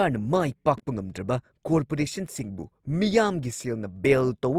ꯃꯥꯏ ꯄꯥꯛꯄ ꯉꯝꯗ꯭ꯔꯕ ꯀꯣꯔꯄꯣꯔꯦꯁꯟꯁꯤꯡꯕꯨ ꯃꯤꯌꯥꯝꯒꯤ ꯁꯦꯜꯅ ꯕꯦꯜ ꯇꯧꯕ